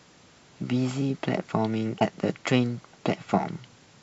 busy platforming at train platforms